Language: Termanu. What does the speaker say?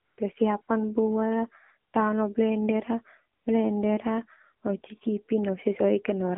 Persiapkan buah, taon lo blender ah, blender ah no cicipin no sesuaikan no